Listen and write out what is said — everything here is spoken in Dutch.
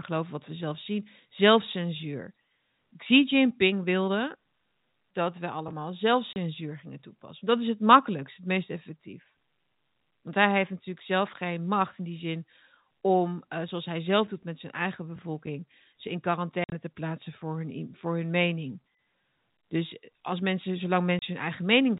geloven wat we zelf zien. Zelfcensuur. Xi Jinping wilde dat we allemaal zelfcensuur gingen toepassen. Dat is het makkelijkst, het meest effectief. Want hij heeft natuurlijk zelf geen macht in die zin om, eh, zoals hij zelf doet met zijn eigen bevolking, ze in quarantaine te plaatsen voor hun, voor hun mening. Dus eh, als mensen, zolang mensen hun eigen mening